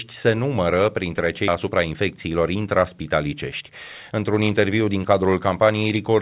se numără printre cei asupra infecțiilor intraspitalicești. Într-un interviu din cadrul campaniei Recorder